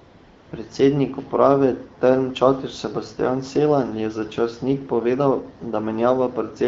Predsednik uprave Term Čatež Sebastjan Selan je za časnik povedal, da menjava parcel